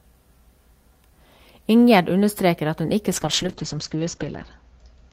Ingjerd understreker at hun ikke skal slutte som skuespiller.